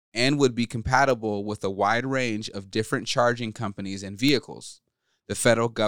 and would be compatible with a wide range of different charging companies and vehicles. The federal